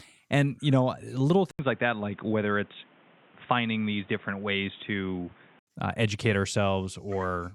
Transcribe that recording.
and you know, little things like that, like whether it's finding these different ways to uh, educate ourselves or